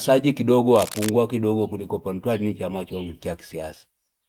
kidogo wapungua kuliko pana twali ni chama cha kisiasa.